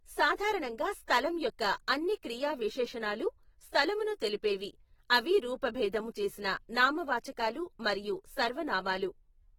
సాధారణంగా స్థలం యొక్క అన్ని క్రియా విశేషణాలు స్థలమును తెలిపేవి, అవి రూపభేధము చేసిన నామవాచకాలు మరియు సర్వనామాలు.